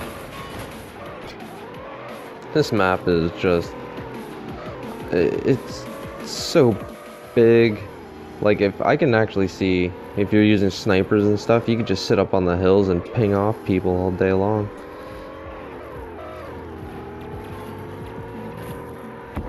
This map is just... It's so big. Like, if I can actually see, if you're using snipers and stuff, you could just sit up on the hills and ping off people all day long.